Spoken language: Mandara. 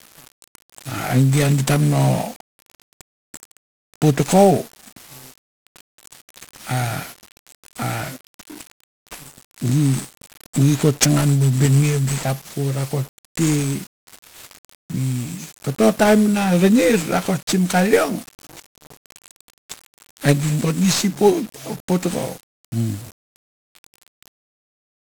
a. Egie ian gie tamno peit ko, a a gie gie ko tsana ian bu beinageu, gie kap ko vakot te. Mi koto taim na rengeir vakot sim ka leong, egie nokot gie si po pot kou.